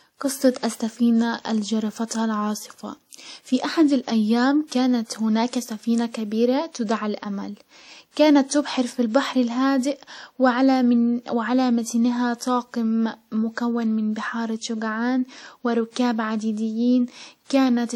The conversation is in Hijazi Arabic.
قصة السفينة الجرفتها العاصفة، في احد الايام كانت هناك سفينة كبيرة تدعى الامل، كانت تبحر في البحر الهادئ وعلى من -وعلى متنها طاقم مكون من بحارة شجعان، وركاب عديدين. كانت